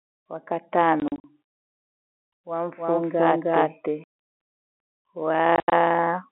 wakatano, wamfungate, wa- a-